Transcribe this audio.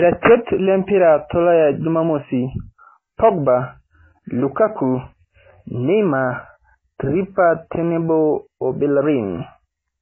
Iratiot lempira tolaya Jumamosi; Pogba, Lukaku, Neima, Tripper tenebo o belerin